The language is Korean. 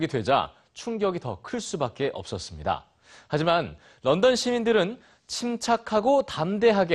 되자 충격이 더 클 수밖에 없었습니다. 하지만 런던 시민들은 침착하고 담대하게